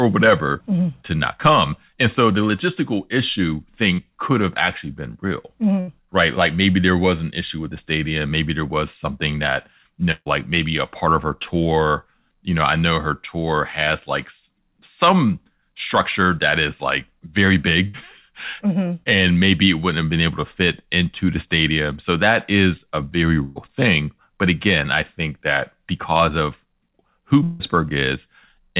whatever mm-hmm. to not come. And so the logistical issue thing could have actually been real, mm-hmm. right? Like maybe there was an issue with the stadium. Maybe there was something that, you know, like maybe a part of her tour, you know, I know her tour has like some structure that is like very big. Mm-hmm. and maybe it wouldn't have been able to fit into the stadium. So that is a very real thing. But again, I think that because of who Pittsburgh is